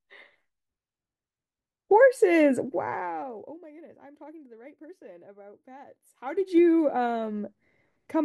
Horses. Wow. Oh my goodness. I'm talking to the right person about pets. How did you um come